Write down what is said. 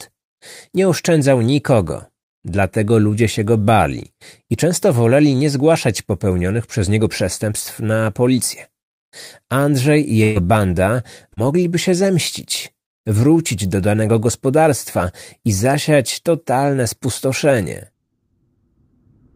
Nie oszczędzał nikogo, dlatego ludzie się go bali i często woleli nie zgłaszać popełnionych przez niego przestępstw na policję. Andrzej i jego banda mogliby się zemścić, wrócić do danego gospodarstwa i zasiać totalne spustoszenie.